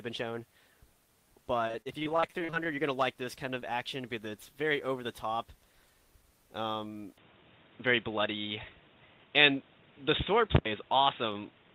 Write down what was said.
have been shown. But if you like 300, you're gonna like this kind of action because it's very over the top, um, very bloody, and the swordplay is awesome.